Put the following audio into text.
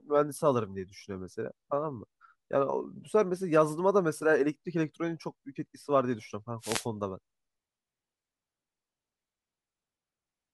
mühendisi alırım diye düşünüyor mesela. Tamam mı? Yani o- bu sefer mesela yazılıma da mesela elektrik elektroniğin çok büyük etkisi var diye düşünüyorum kanka o konuda ben.